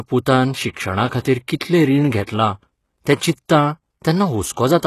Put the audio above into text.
पुतान शिक्षणाखातीर कितलें रीण घेतलां तें चिंत्तां तेन्ना हुस्को जाता.